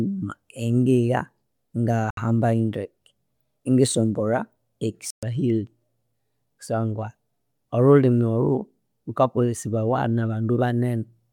kunguma eyangigha ngahambeyu ndeke, ingisombolha e kiswahili kusangwa olhulhimi olhu lhukakolesibawa nabandu banene